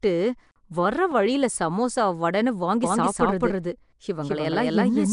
வர்ற வழியில சமுசா, வடைன்னு வாங்கி சாப்பிட்றது... இவங்களயெல்லாம் என்ன